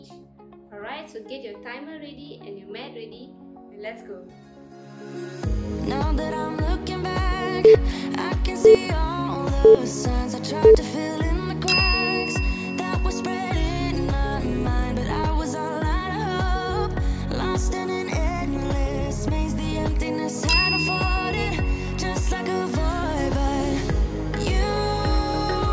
Alright, so get your timer ready and your mat ready and let's go. Now that I'm looking back, I can see all the signs I tried to